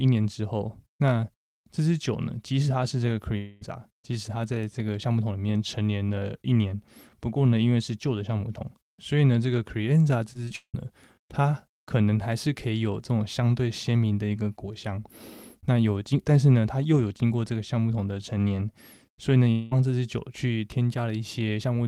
一年之后，那这支酒呢，即使它是这个 c r z a 即使它在这个橡木桶里面陈年了一年，不过呢，因为是旧的橡木桶，所以呢，这个 c r e a n z a 这支酒呢，它。可能还是可以有这种相对鲜明的一个果香，那有经，但是呢，它又有经过这个橡木桶的陈年，所以呢，也帮这支酒去添加了一些橡木